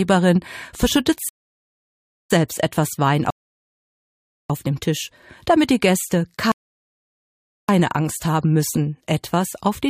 Gastgeberin verschüttet selbst etwas Wein auf dem Tisch, damit die Gäste keine Angst haben müssen, etwas auf die